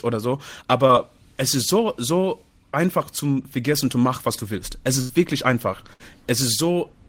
oder so, aber es ist so, so einfach zum Vergessen, zu machen, was du willst. Es ist wirklich einfach. Es ist so